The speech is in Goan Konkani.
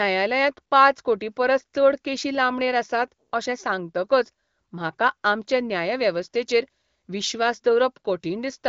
न्यायालयांत पांच कोटी परस चड केशी लांबणेर आसात अशें सांगतकच म्हाका आमचे न्याय वेवस्थेचेर विश्वास दवरप कठीण दिसता.